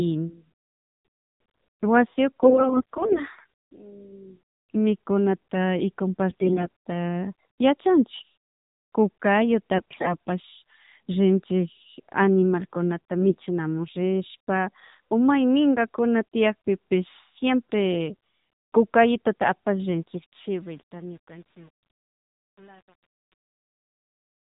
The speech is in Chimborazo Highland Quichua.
wasiuku wawakun mikunata y compartinata yachanchik kukayutapish apash rinchik animalkunata michinamun rishpa o may mingakunatiyakpipish siempre kukayituta apash rinchik chiwilta ñukanchik lado vecinos, amigukunawan